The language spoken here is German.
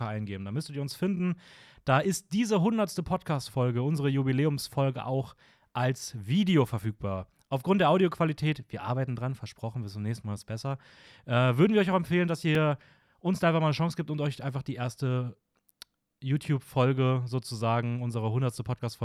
eingeben. Da müsstet ihr uns finden. Da ist diese hundertste Podcast-Folge, unsere Jubiläumsfolge, auch als Video verfügbar. Aufgrund der Audioqualität, wir arbeiten dran, versprochen, bis zum nächsten Mal ist besser. Äh, würden wir euch auch empfehlen, dass ihr uns da einfach mal eine Chance gibt und euch einfach die erste YouTube-Folge sozusagen, unsere hundertste Podcast-Folge,